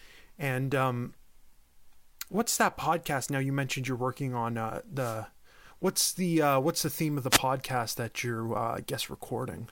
And um what's that podcast now you mentioned you're working on uh the what's the uh what's the theme of the podcast that you're uh I guess recording?